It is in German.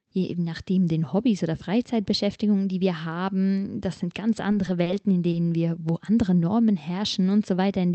je eben nachdem den Hobbys oder Freizeitbeschäftigungen, die wir haben, das sind ganz andere Welten, in denen wir, wo andere Normen herrschen und so weiter, in